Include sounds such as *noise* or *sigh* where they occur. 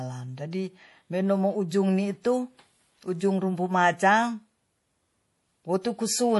lalang jadi menomoujungitu *noise* ujung rumpu macang *noise* wotukusun